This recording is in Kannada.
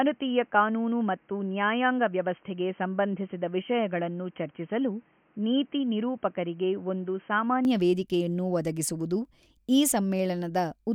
ಭಾರತೀಯ ಕಾನೂನು ಮತ್ತು ನ್ಯಾಯಾಂಗ ವ್ಯವಸ್ಥೆಗೆ ಸಂಬಂಧಿಸಿದ ವಿಷಯಗಳನ್ನು ಚರ್ಚಿಸಲು ನೀತಿ ನಿರೂಪಕರಿಗೆ ಒಂದು ಸಾಮಾನ್ಯ ವೇದಿಕೆಯನ್ನು ಒದಗಿಸುವುದು ಈ ಸಮ್ಮೇಳನದ